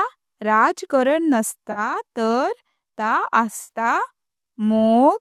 राजकारण नसता तर ता आस्त मोग